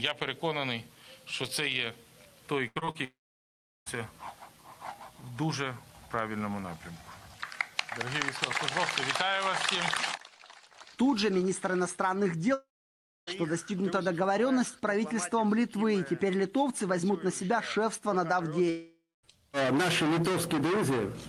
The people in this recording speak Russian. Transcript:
я переконаний, що це є той крок, рухаємося в дуже правильному напрямку. Дорогі військовослужбовці, вітаю вас всім. Тут же министр иностранных дел что достигнута договоренность с правительством Литвы, и теперь литовцы возьмут на себя шефство над Авдеевкой. А наши литовские друзья